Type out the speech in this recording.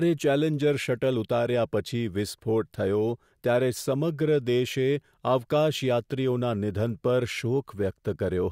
Challenger shuttle ઉતાર્યા પછી વિસ્ફોટ થયો ત્યારે સમગ્ર દેશે અવકાશયાત્રીઓના નિધન પર શોક વ્યક્ત કર્યો